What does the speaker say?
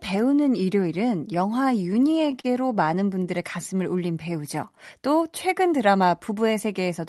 배우는 일요일은 영화 윤희에게로 많은 분들의 가슴을 울린 배우죠. 또 최근 드라마 부부의 세계에서도